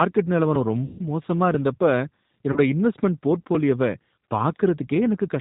market நிலவரம் ரொம்ப மோசமா இருந்தப்ப என்னோட இன்வெஸ்ட்மெண்ட் போர்ட்ஃபோலியோவ பார்க்கறதுக்கே எனக்கு